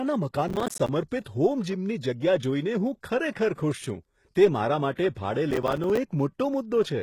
મકાનમાં સમર્પિત હોમ જિમની જગ્યા જોઈને હું ખરેખર ખુશ છું, તે મારા માટે ભાડે લેવાનો એક મોટો મુદ્દો છે.